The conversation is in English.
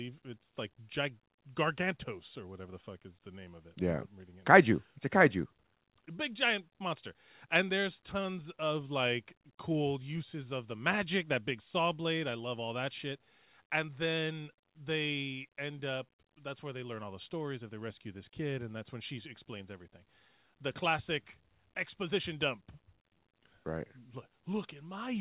It's like gig- Gargantos or whatever the fuck is the name of it. Yeah, I'm reading it. Kaiju. It's a kaiju. Big giant monster, and there's tons of like cool uses of the magic. That big saw blade, I love all that shit. And then they end up. That's where they learn all the stories. If they rescue this kid, and that's when she explains everything. The classic exposition dump right look in my